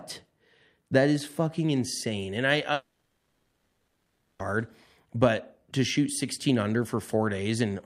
that is fucking insane and I hard but to shoot 16 under for four days and